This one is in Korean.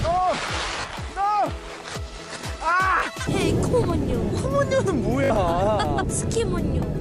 콤코몬요. 코몬요는 뭐야? 스키몬요.